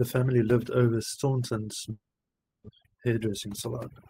The family lived over Staunton's hair dressing salon.